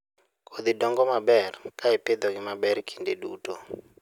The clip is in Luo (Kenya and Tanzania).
Kodhi dongo maber ka ipidhogi maber kinde duto.